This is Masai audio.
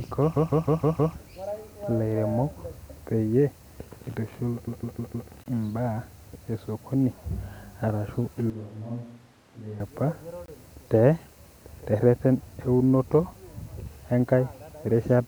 iko lairemok peyieul aitushul mbaa osokoni ashu ilomon leapa tereret eunoto enkae rishata